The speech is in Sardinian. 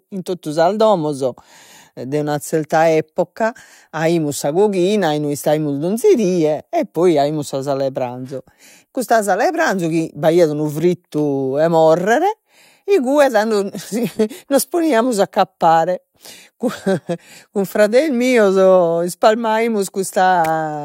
in totu sas domos de una zerta epoca aimus sa coghina inue istaimus donzi die e poi aimus sa sala 'e pranzu, custa sala 'e pranzu chi b'aiat unu frittu 'e morrer igue tando si nos poniamus a cappare cun frades mios ispalmaimus custa